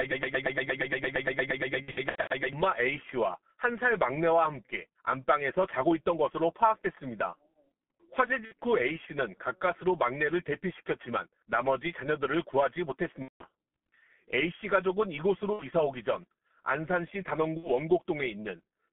엄마 A씨와 한 살 막내와 함께 안방에서 자고 있던 것으로 파악됐습니다. 화재 직후 A씨는 가까스로 막내를 대피시켰지만 나머지 자녀들을 구하지 못했습니다. A씨 가족은 이곳으로 이사 오기 전 안산시 단원구 원곡동에 있는